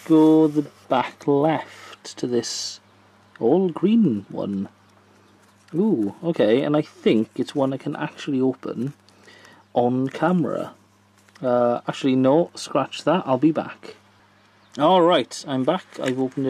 go the back left to this all green one. Ooh, okay, and I think it's one I can actually open on camera. Uh, actually, no, scratch that, I'll be back. Alright, I'm back, I've opened